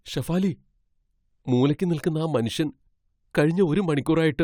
ഷെഫാലി, മൂലയ്ക്ക് നിൽക്കുന്ന ആ മനുഷ്യൻ കഴിഞ്ഞ ഒരു മണിക്കൂറായിട്ട്